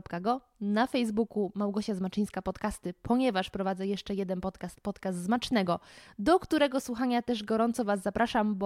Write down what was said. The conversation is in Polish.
na Facebooku Małgosia Zmaczyńska Podcasty, ponieważ prowadzę jeszcze jeden podcast, podcast Zmacznego, do którego słuchania też gorąco Was zapraszam,